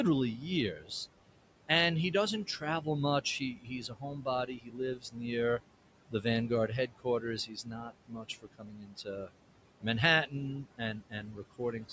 literally years, and he doesn't travel much. He he's a homebody. He lives near the Vanguard headquarters. He's not much for coming into Manhattan and and recording